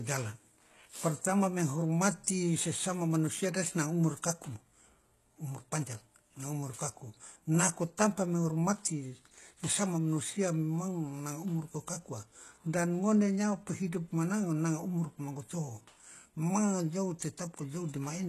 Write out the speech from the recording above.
jalan pertama menghormati sesama manusia de asa nangan umur ikaku umur panjang nanga umur ikaku nako tampa menghormati sesama manusia memang nanga umur ikokakuwa dan ngone nyawa po hidup mana nanga umur poma gocoho memang jou tetap ojou dema ena